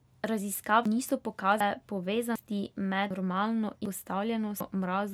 Raziskave niso pokazale povezanosti med normalno izpostavljenostjo mrazu